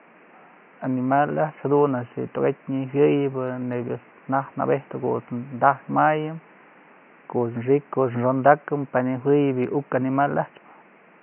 animal a'ax jadun a'ax yë tokatyë nyëjawëyë neyb ëjt's jat abëjtëm ko'o ëjt's taj mayëm ko'o ëjt's xi'ik ko'o ëjt's xondakëm pa'a nëjuëyëp yë uk animal axpë.